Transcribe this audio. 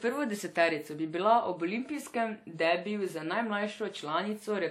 prvo deseterico bi bila ob olimpijskem debiju za najmlajšo članico